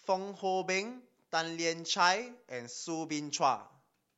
Fong Hoe Beng Tan Lian Chye and Soo Bin Chua